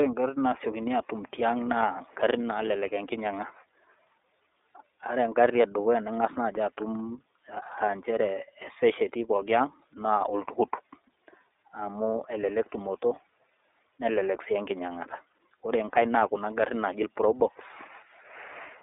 ntol nasiokini atum tiang naa garin nalelek enkinyang'a. Ore egari edukuya ning'as naji atum naa ncheere esesheti pooki eang' naa oltukutuk, amu elelek tumoto nelelek sii enkinyang'ata. Ore enkai na kuna garin naaji probox